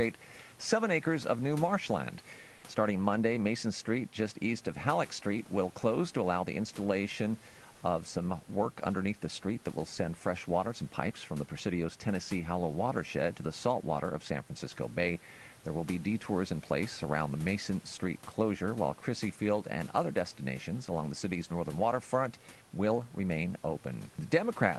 seven acres of new marshland. Starting Monday, Mason Street, just east of Halleck Street, will close to allow the installation of some work underneath the street that will send fresh water, some pipes from the Presidio's Tennessee Hollow watershed to the salt water of San Francisco Bay. There will be detours in place around the Mason Street closure, while Crissy Field and other destinations along the city's northern waterfront will remain open. The Democrats'